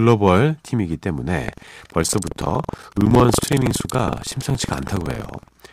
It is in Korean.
글로벌 팀이기 때문에 벌써부터 음원 스트리밍 수가 심상치가 않다고 해요.